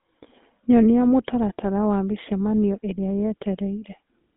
Nyonia mũtaratara wa mĩcemanio ĩrĩa yetereĩre